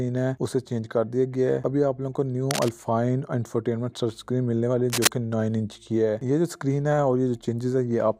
है उसे चेंज कर दिया गया है अभी आप लोगों को न्यू अल्फाइन एंटरटेनमेंट टच स्क्रीन मिलने मिलने वाली जो कि नाइन इंच की है ये जो स्क्रीन है और ये जो चेंजेस है ये आप